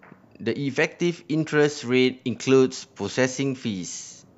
the effective interest rate includes processing fees